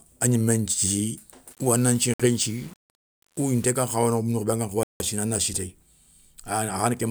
agnimen thi ou ana an thinkhé nthi, ou yinté gan khawa rono nokhou bé a na nkhawa sini a na si téye akhana ken